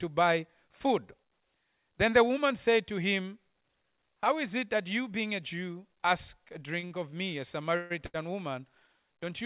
to buy food. Then the woman said to him, How is it that you, being a Jew, ask a drink of me, a Samaritan woman? Don't you